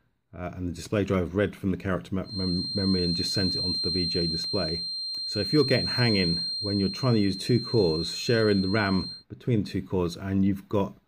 uh, and the display drive read from the character map mem memory and just sent it onto the VGA display. So if you're getting hanging when you're trying to use two cores, sharing the RAM between two cores, and you've got